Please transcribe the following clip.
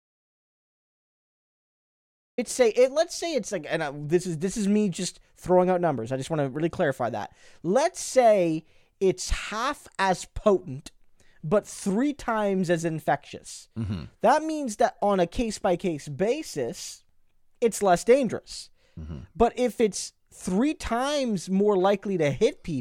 it's say, it, let's say it's like, and I, this is this is me just throwing out numbers. I just want to really clarify that. Let's say it's half as potent, but three times as infectious. Mm-hmm. That means that on a case by case basis, it's less dangerous. Mm-hmm. But if it's three times more likely to hit